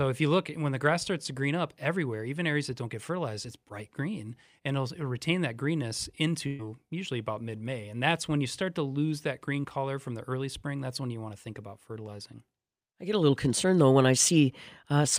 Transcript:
if you look when the grass starts to green up everywhere, even areas that don't get fertilized, it's bright green and it'll, it'll retain that greenness into usually about mid May. And that's when you start to lose that green color from the early spring. That's when you want to think about fertilizing. I get a little concerned though when I see uh, some